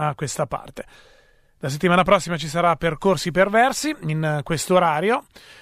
a questa parte. La settimana prossima ci sarà Percorsi Perversi in questo orario.